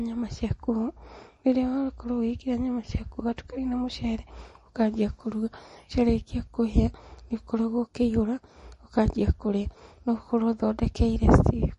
nyama ciaku ho, rĩrĩa wakorwo ũgĩĩkĩra nyama ciaku ũgatukania na mũcere ũkanjia kũruga, ciarĩkia kũhĩa, nĩũkoragwo ũkĩihũra ukanjia kũrĩa, no ũkorwo ũthondekeire stew